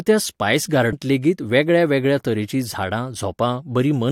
त्या स्पायस गार्डनांत लेगीत वेगळ्या वेगळ्या तरेचीं झाडां झोंपां, बरीं